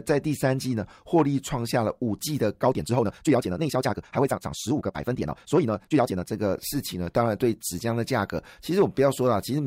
在第三季呢，获利创下了五季的高点之后呢，据了解呢，内销价格还会涨涨十五个百分点哦。所以呢，据了解呢，这个事情呢，当然对纸浆的价格，其实我们不要说了，其实